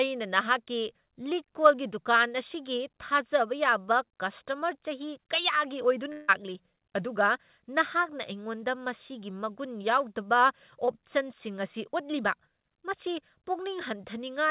ꯑꯩꯅ ꯅꯍꯥꯛꯀꯤ ꯂꯤꯛ ꯀꯣꯜꯒꯤ ꯗꯨꯀꯥꯟ ꯑꯁꯤꯒꯤ ꯊꯥꯖꯕ ꯌꯥꯕ ꯀꯁꯇꯃꯔ ꯆꯍꯤ ꯀꯌꯥꯒꯤ ꯑꯣꯏꯗꯨꯅ ꯂꯥꯛꯂꯤ, ꯑꯗꯨꯒ ꯅꯍꯥꯛꯅ ꯑꯩꯉꯣꯟꯗ ꯃꯁꯤꯒꯤ ꯃꯒꯨꯟ ꯌꯥꯎꯗꯕ ꯑꯣꯞꯁꯟꯁꯤꯡ ꯑꯁꯤ ꯎꯠꯂꯤꯕ? ꯃꯁꯤ ꯄꯨꯛꯅꯤꯡ ꯍꯟꯊꯅꯤꯉꯥꯏꯗꯒꯤ